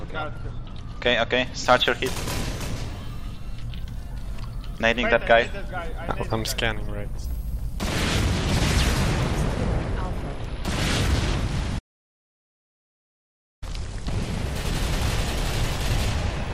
okay. okay, okay. Start your hit. Nading Wait, that, guy. guy. I am oh, scanning guy. right.